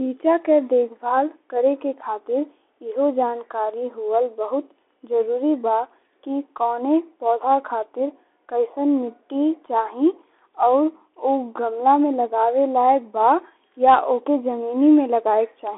बग़ीचा के देखभाल करे के खातिर इहो जानकारी होअल बहुत जरूरी बा कि कउने पौधा खातिर कइसन मिट्टी चाही और ऊ गमला में लगावे लायक बा या ओके जमीन में लगावे क